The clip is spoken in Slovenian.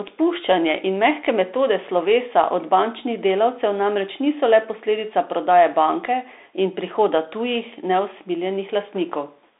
Odpuščanje in mehke metode slovesa od bančnih delavcev namreč niso le posledica prodaje banke in prihoda tujih, neusmiljenih lastnikov.